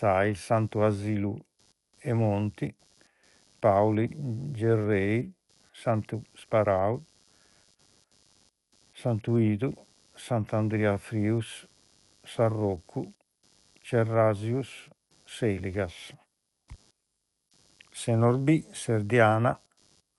Santu 'Asili 'e Monti Pauli Gerrei Santu Sparau Santuidu Sant'Andria ‘e Frius Sarrocu Ceraxius Seligas Senobrì Serdiana